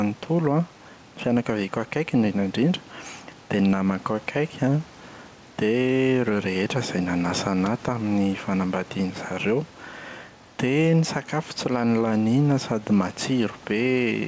manontolo, ny fianakaviako akaiky indrindra indrindra dia ny namako akaiky an, dia ireo rehetra izay nanasa ana tamin’ny fanambadian’izareo. Dia ny sakafo tsy lany laniana sady matsiro be